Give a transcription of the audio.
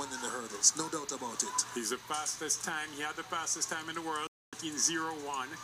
one in the hurdles, no doubt about it. He's the fastest time. He had the fastest time in the world, 13.01.